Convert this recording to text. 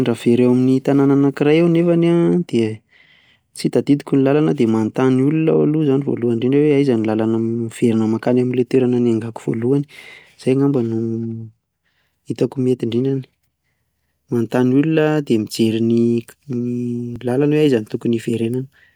sendra very eo amin'ny tanàna anakiray aho nefa ny, tsy tadidiko ny làlana dia manontany ny olona aho aloha zany voalohany indrindra hoe aiza ny làlana miverina any amin'ilay toerana niaingako voalohany izay angamba no, hitako mety indrindrany, manontany olona dia mijery ny làlana hoe aiza no tokony hiverenana.